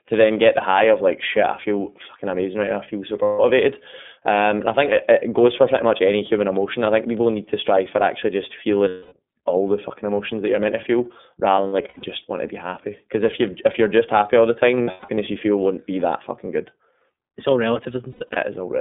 to then get the high of like shit i feel fucking amazing right now i feel super motivated um, and i think it, it, goes for pretty much any human emotion i think people need to strive for actually just feeling all the fucking emotions that you're meant to feel rather than like i just want to be happy because if you if you're just happy all the time the happiness you feel won't be that fucking good it's all relative isn't it it is all